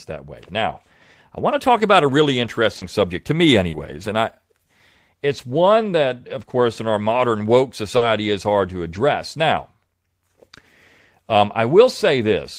that way. Now, I want to talk about a really interesting subject to me, anyways. And I, it's one that, of course, in our modern woke society is hard to address. Now, um, I will say this